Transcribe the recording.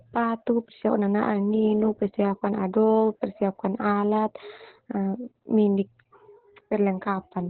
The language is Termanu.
sepatu, persiapkan nanaak nininuk, persiapkan adok, persiapkan alat, mini perlengkapan.